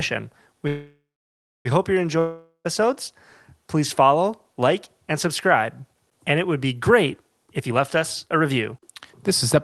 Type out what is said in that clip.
fruition, we hope you're enjoying episodes. Please follow, like, and subscribe. And it would be great if you left us a review. This is